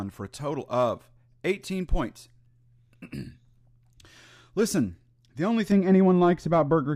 For a total of 18 points. Listen, the only thing anyone likes about Burger